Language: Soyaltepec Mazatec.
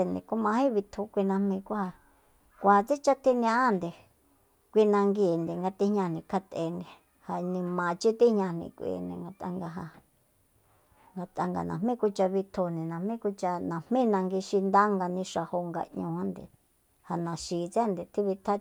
ku mají bitju kui najmíi ku ja kuatsecha tjiña'ánde kui nanguíinde nga tijñajni kjat'ende ja nimachi tijñajni k'uinde ngat'a ja ngat'a najmí kucha bitjujni najmí kucha najmí nangui xi nda nga nixajó nga 'ñujande ja naxi tsende tjibitjatiu